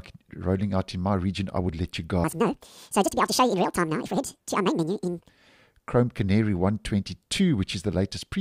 rolling out in my region, I would let you guys know. So just to be able to show you in real time now, if we head to our main menu in Chrome Canary 122, which is the latest